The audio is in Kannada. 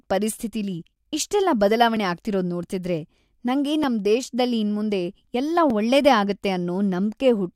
ಪರಿಸ್ಥಿತಿಲಿ ಇಷ್ಟೆಲ್ಲ ಬದ್ಲಾವಣೆ‌ ಆಗ್ತಿರೋದ್‌ ನೋಡ್ತಿದ್ರೆ ನಂಗೆ ನಮ್‌ ದೇಶ್ದಲ್ಲಿ ಇನ್ಮುಂದೆ ಎಲ್ಲ ಒಳ್ಳೇದೇ ಆಗತ್ತೆ ಅನ್ನೋ ನಂಬ್ಕೆ